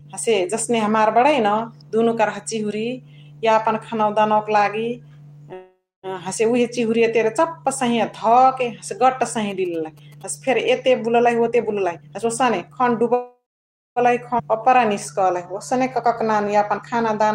हसे जस्ने हमार बरै न दुनुकर्हावा चिहुरी यापन खानदा दाना क लागि हसे उहे चिहुरी तेने चप्प सहिया धके हसे गट सही या लिल्लही । हसे फेरी एते बुल्लही ओते बुल्लही हसे ओसने खान दुब्लही खनी ओपरा निस्कलही ओसने क के नानु यापन खाना दाना